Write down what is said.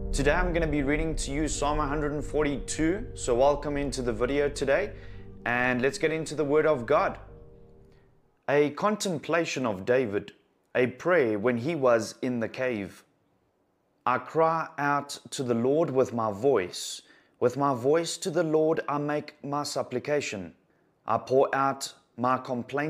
Today I'm going to be reading to you Psalm 142. So welcome into the video today and let's get into the Word of God. A contemplation of David, a prayer when he was in the cave. I cry out to the Lord with my voice. With my voice to the Lord I make my supplication. I pour out my complaint